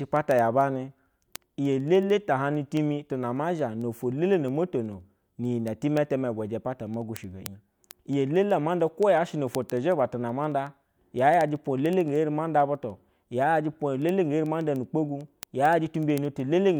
iyilele ama nda ko yashe no ofo tizhiba tuna ama nda yaje pwa elae na nge mande butu yayase pwa yase pwana ge eri manda yaje pwa elele ge eri manda nu kpogu yajɛ timbiyono elele